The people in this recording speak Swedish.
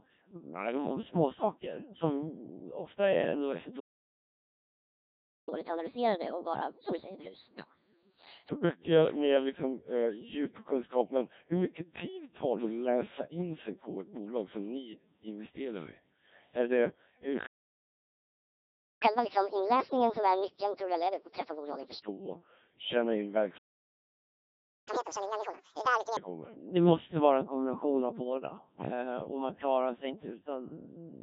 Nej, som om småsaker som ofta ändå är för dåligt analyserade och bara, som du säger, brus. Ja. Så böcker, mer liksom, eh, djup kunskap. Men hur mycket tid tar det att läsa in sig på ett bolag som ni investerar i? Är det, är det själva liksom inläsningen som är nyckeln, tror du, eller är det att träffa bolagen, förstå, känna in verksamheten, känna in människorna? Är det där mycket mer kommer? Det måste vara en kombination av båda. Okay. Eh, och man klarar sig inte utan